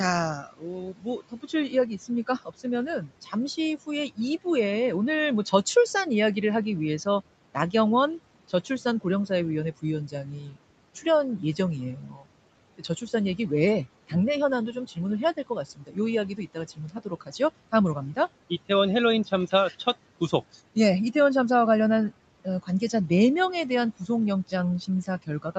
자, 어, 뭐 덧붙일 이야기 있습니까? 없으면은 잠시 후에 2부에 오늘 뭐 저출산 이야기를 하기 위해서 나경원 저출산 고령사회위원회 부위원장이 출연 예정이에요. 저출산 얘기 외에 당내 음. 현안도 좀 질문을 해야 될 것 같습니다. 요 이야기도 이따가 질문하도록 하죠 다음으로 갑니다. 이태원 헬로인 참사 첫 구속. 예, 이태원 참사와 관련한 어, 관계자 4명에 대한 구속영장 심사 결과가